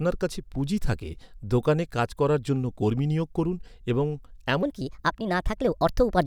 আপনার কাছে পুঁজি থাকে, দোকানে কাজ করার জন্য কর্মী নিয়োগ করুন এবং এমনকি, আপনি না থাকলেও অর্থ উপার্জন